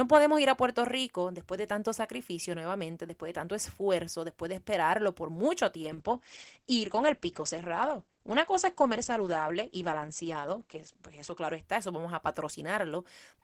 No podemos ir a Puerto Rico después de tanto sacrificio nuevamente, después de tanto esfuerzo, después de esperarlo por mucho tiempo, ir con el pico cerrado. Una cosa es comer saludable y balanceado, que pues eso claro está, eso vamos a patrocinarlo,